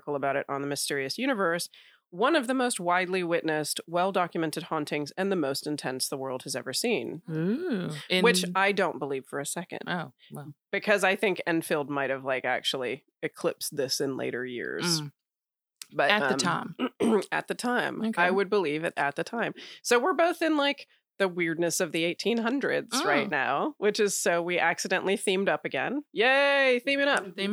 about it on the Mysterious Universe. One of the most widely witnessed, well documented hauntings and the most intense the world has ever seen. Ooh, in... Which I don't believe for a second. Oh, wow. Because I think Enfield might have like actually eclipsed this in later years. Mm. But at um, the time, at the time, okay. I would believe it at the time. So we're both in like the weirdness of the 1800s oh. right now, which is so we accidentally themed up again. Yay, theme it up. Theme